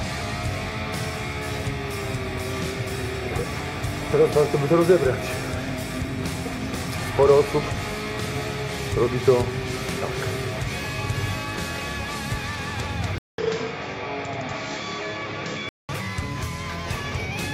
Teraz warto by to rozebrać. Sporo osób robi to